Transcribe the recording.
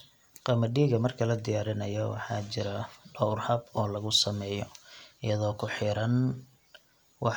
Qamadiga marka la diyaarinayo waxaa jira dhowr hab oo lagu sameeyo iyadoo ku xiran waxa